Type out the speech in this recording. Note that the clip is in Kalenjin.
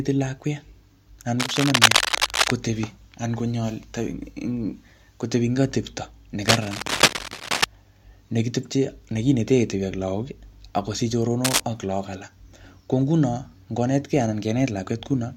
lakwet anan kipsomaniat kotebi anan konyol kotebi eng atepto ne kararan, ne kitepche, kinete ketebi ak lagok, akosich choronok ak lagok alak. Ko nguno ngonetkei anan kenet lakwet kuno,